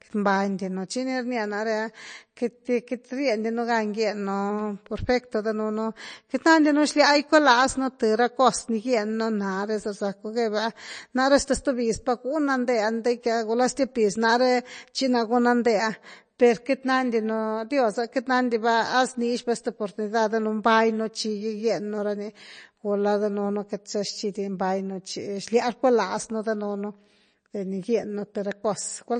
mbañdinu, chi ni rnia nare ah queity riendinu gan gieñnu perfecto danunu, queity nandi nú xlia gucualaznu th ra cos ni gieñnu nare sarsacku gebiu ah nare sth biz pa guna nde ah ndiqui ah, gula hasta stiop gys nare chi na guna nde’aper queity nandinu, dios ah queity nanndi va a snixva sth oportunidad danun mbañnu chi’qui gieñnu r nigula danunu queity sa xi di mbañnu chi xlia rcualaznu danunude ni gieñnu th racos,